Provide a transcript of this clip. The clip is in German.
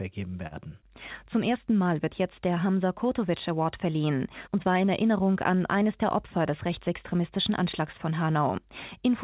vergeben werden. Zum ersten Mal wird jetzt der Hamza Kurtovic Award verliehen, und zwar in Erinnerung an eines der Opfer des rechtsextremistischen Anschlags von Hanau. Infos